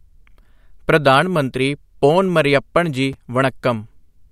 ਪ੍ਰਧਾਨ ਮੰਤਰੀ ਪੋਨ ਮਰਿਯੱਪਨ ਜੀ, ਵਣੱਕਮ।